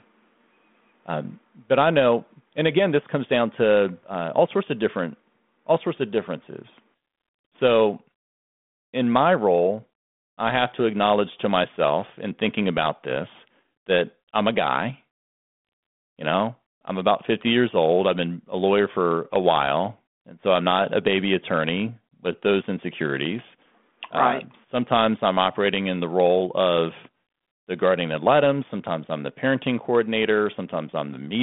Um, but I know and again, this comes down to uh, all sorts of different, all sorts of differences. So, in my role, I have to acknowledge to myself in thinking about this that I'm a guy. You know, I'm about 50 years old. I've been a lawyer for a while. And so I'm not a baby attorney with those insecurities. Uh, right. Uh, sometimes I'm operating in the role of the guardian ad litem. Sometimes I'm the parenting coordinator. Sometimes I'm the